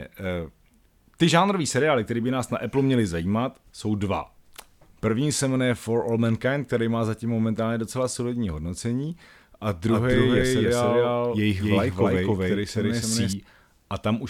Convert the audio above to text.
eh, ty žánrové seriály, které by nás na Apple měly zajímat, jsou dva. První se jmenuje For All Mankind, který má zatím momentálně docela solidní hodnocení. A druhý je seriál jejich vlajkovej, který se jmenuje Sea. A tam už